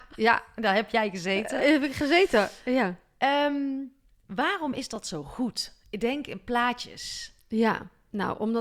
ja, daar heb jij gezeten. Eh, heb ik gezeten, ja. Ehm, waarom is dat zo goed? Ik denk in plaatjes. Ja, nou, omdat